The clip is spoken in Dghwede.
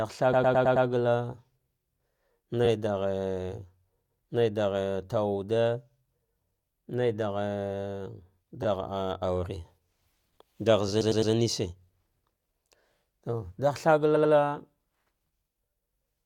ɗagh thagla naiɗaghe naiɗaghe lauwude naiɗaghe ɗagh ah aure vagh zanishi to ɗagh sthagla